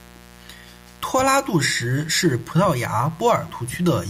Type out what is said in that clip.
托拉杜什是葡萄牙波尔图区的